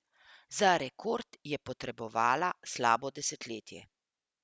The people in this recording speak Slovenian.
Za rekord je potrebovala slabo desetletje.